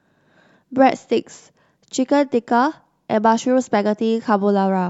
Breadsticks Chicken Tikka and Mushroom Spaghetti Carbonara